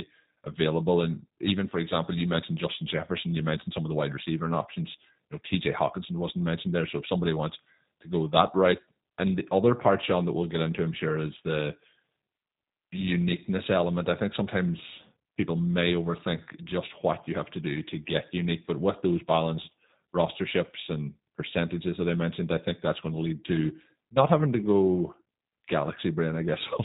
available. And even for example, you mentioned Justin Jefferson, you mentioned some of the wide receiver options. You know, TJ Hockenson wasn't mentioned there. So if somebody wants to go that route, and the other part, Sean, that we'll get into, I'm sure, is the uniqueness element. I think sometimes people may overthink just what you have to do to get unique, but with those balanced roster ships and percentages that I mentioned, I think that's going to lead to not having to go galaxy brain, I guess we'll